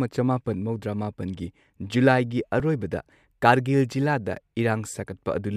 ꯑꯃ ꯆꯃꯥꯄꯟ ꯃꯧꯗ꯭ꯔꯥꯃꯥꯄꯟꯒꯤ ꯖꯨꯂꯥꯏꯒꯤ ꯑꯔꯣꯏꯕꯗ ꯀꯥꯔꯒꯤꯜ ꯖꯤꯂꯥꯗ ꯏꯔꯥꯡ ꯁꯥꯒꯠꯄ ꯑꯗꯨ